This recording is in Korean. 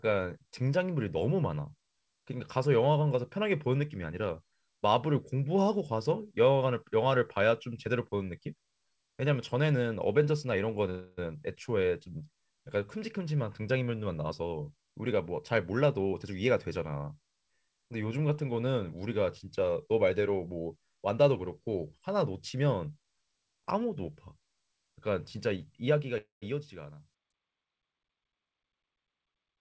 약간 등장인물이 너무 많아. 그러니까 가서 영화관 가서 편하게 보는 느낌이 아니라 마블을 공부하고 가서 영화관을 영화를 봐야 좀 제대로 보는 느낌? 왜냐면 전에는 어벤져스나 이런 거는 애초에 좀 약간 큼직큼직한 등장인물들만 나와서 우리가 뭐 잘 몰라도 대충 이해가 되잖아. 근데 요즘 같은 거는 우리가 진짜 너 말대로 뭐 완다도 그렇고 하나 놓치면 아무도 못 봐. 그러니까 진짜 이, 이야기가 이어지지가 않아.